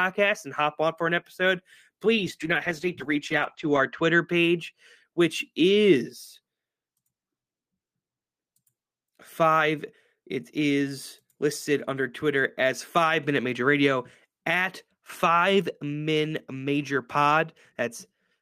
podcast and hop on for an episode, please do not hesitate to reach out to our Twitter page, which is five. It is listed under Twitter as Five Minute Major Radio at Five Min Major Pod. That's